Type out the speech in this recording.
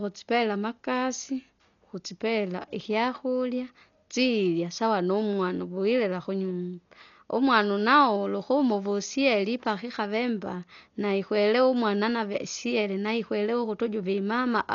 kusipela amakasi, kusipela ikyakulya, sirya sawa nung'wana vuilila kunyumba, umwana unaolo kumu uvusyeri pakikavemba, naikwelewa umwana nave isyele naikwelewa ukutu uju vimama